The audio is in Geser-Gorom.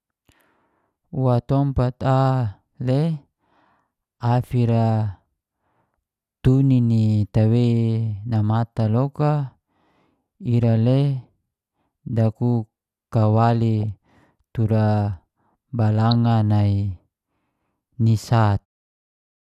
wa tompat a le afira tunin ni tawei namata loka ira le dakuk kawali tura balanga nai ni sata